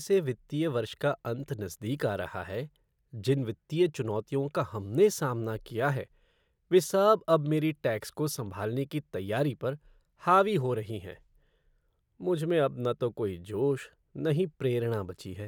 वित्तीय वर्ष का अंत नज़दीक आ रहा है, जिन वित्तीय चुनौतियों का हमने सामना किया है, वे सब अब मेरी टैक्स को सँभालने की तैयारी पर हावी हो रही हैं। मुझमें अब न तो कोई जोश न ही प्रेरणा बची है।